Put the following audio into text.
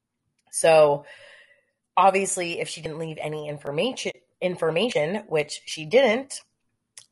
So obviously, if she didn't leave any information, information, which she didn't,